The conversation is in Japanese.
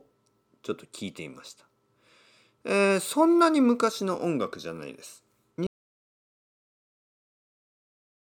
ちょっと聞いてみました、えー、そんなに昔の音楽じゃないです